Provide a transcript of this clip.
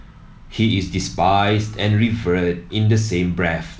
he is despised and revered in the same breath